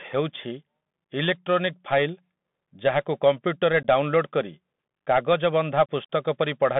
ହେଉଛି electronic file ଯାହାକୁ କମ୍ପ୍ୟୁଟରରେ ଡାଉନଲୋଡ୍ କରି, କାଗଜବନ୍ଧା ପୁସ୍ତକ ପରି